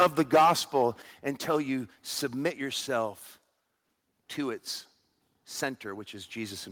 of the gospel until you submit yourself to its center, which is Jesus